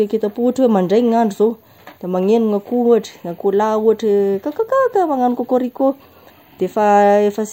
firaketam-po ohatry oe mandraigny gn'andro zao da magneno gn'akoho ohatra, ny ankoho lahy ohatry kakakaka magnano kôkôrikô, da efa efa-